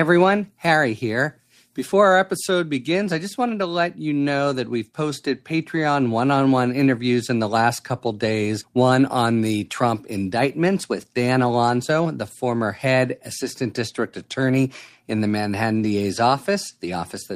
everyone. Harry here. Before our episode begins, I just wanted to let you know that we've posted Patreon one on one interviews in the last couple days. One on the Trump indictments with Dan Alonso, the former head assistant district attorney in the Manhattan DA's office, the office that